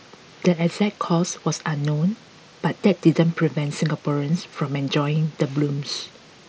the exact cause was unknown but that didn't prevent Singaporeans from enjoying the blooms